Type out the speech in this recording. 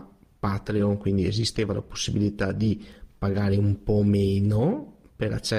Patreon, quindi esisteva la possibilità di pagare un po' meno per accedere